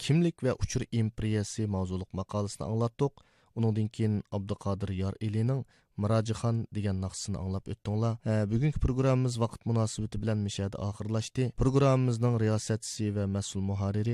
kimlik va uchur imperiyasi mavzuliq maqolasini anglatdik undan keyin abduqodir yor elining mirojixon degan naqsini anglab o'tdinglar e, bugungi programmamiz vaqt munosabati bilan mishada oxirlashdi programmamizning riyosatchisi va mas'ul muharriri